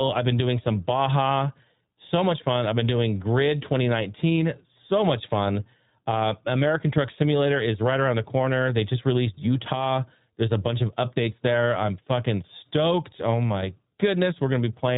I've been doing some Baja so much fun. I've been doing Grid 2019. So much fun. Uh, American Truck Simulator is right around the corner. They just released Utah. There's a bunch of updates there. I'm fucking stoked. Oh my goodness. We're going to be playing